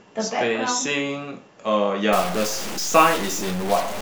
spacing uh ya the s~ sign is in white